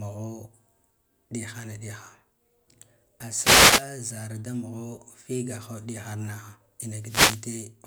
mugho ɗihana ɗi ha asaa zara da mugho vigaho dihanaha maka do ide